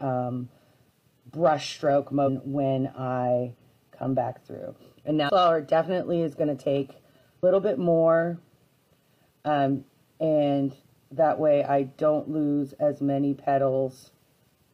um, brush stroke motion when I come back through. And now flower definitely is going to take little bit more um, and that way I don't lose as many petals